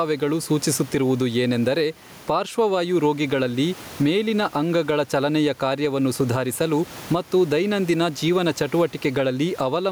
ಪುರಾವೆಗಳು ಸೂಚಿಸುತ್ತಿರುವುದು ಏನೆಂದರೆ, ಪಾರ್ಶ್ವವಾಯು ರೋಗಿಗಳಲ್ಲಿ ಮೇಲಿನ ಅಂಗಗಳ ಚಲನೆಯ ಕಾರ್ಯವನ್ನು ಸುಧಾರಿಸಲು ಮತ್ತು ದೈನಂದಿನ ಜೀವನ ಚಟುವಟಿಕೆಗಳಲ್ಲಿ